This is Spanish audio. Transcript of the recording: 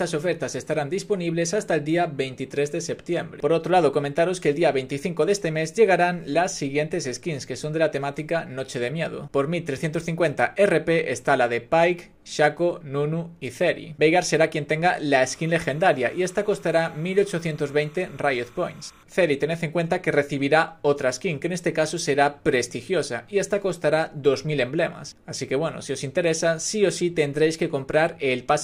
Estas ofertas estarán disponibles hasta el día 23 de septiembre. Por otro lado comentaros que el día 25 de este mes llegarán las siguientes skins que son de la temática Noche de Miedo. Por 1350 RP está la de Pike, Shaco, Nunu y Zeri. Veigar será quien tenga la skin legendaria y esta costará 1820 Riot Points. Zeri, tened en cuenta que recibirá otra skin, que en este caso será prestigiosa y esta costará 2000 emblemas. Así que bueno, si os interesa, sí o sí tendréis que comprar el pase